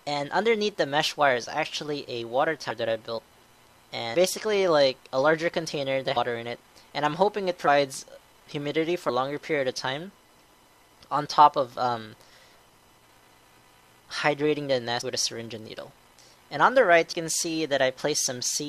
And underneath the mesh wire is actually a water tower that I built. And basically like a larger container that water in it. And I'm hoping it provides humidity for longer period of time on top of um, hydrating the nest with a syringe and needle. And on the right, can see that I placed some